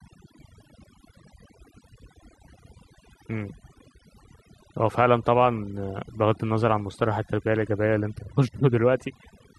أمم. هو فعلا طبعا آه، بغض النظر عن مصطلح التربية الإيجابية اللي انت قلته دلوقتي